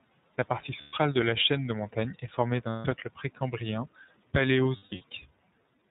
La partie centrale de la chaîne de montagnes est formée d'un socle précambrien-paléozoïque.